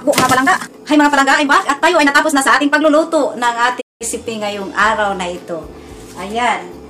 mga palangga Hi mga palangga, I'm back at tayo ay natapos na sa ating pagluluto ng ating recipe ngayong araw na ito. Ayan,